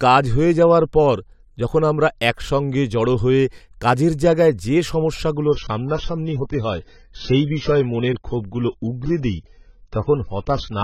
কাজ হয়ে যাওয়ার পর যখন আমরা একসঙ্গে জড়ো হয়ে, কাজের জায়গায় যে সমস্যাগুলোর সামনাসামনি হতে হয় সেই বিষয়ে মনের ক্ষোভগুলো উগরে দিই, তখন হতাশ না